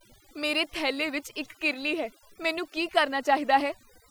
ਮੇਰੇ ਥੈਲੇ ਵਿੱਚ ਇੱਕ ਕੀਰਲੀ ਹੈ। ਮੈਨੂੰ ਕੀ ਕਰਨਾ ਚਾਹੀਦਾ ਹੈ?